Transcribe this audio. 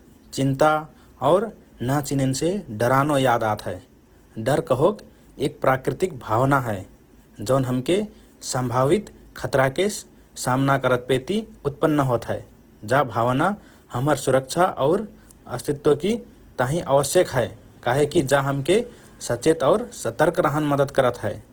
चिन्ता और ना चिनेन्से डरानो याद आत हए । डर कहोक एक प्राकृतिक भावना हए जौन हमके सम्भावित खतराके सामना करत पेति उत्पन्न होत हए । जा भावना हमर सुरक्षा और अस्तित्वकि ताहिँ आवश्यक हए काहेकि जा हमके सचेत और सतर्क रहन मद्दत करत हए